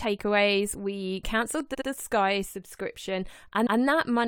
takeaways, we cancelled the Sky subscription, and that money